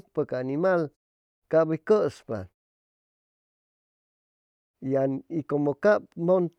nucpa ca animal cab